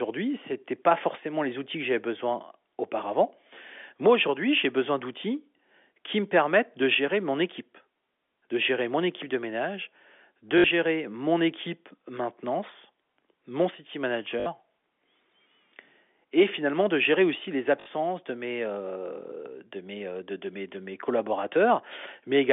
aujourd'hui, n'étaient pas forcément les outils que j'avais besoin auparavant. Moi, aujourd'hui, j'ai besoin d'outils qui me permettent de gérer mon équipe, de gérer mon équipe de ménage, de gérer mon équipe maintenance, mon city manager, et finalement de gérer aussi les absences de mes euh, de mes euh, de, de, mes de mes collaborateurs mais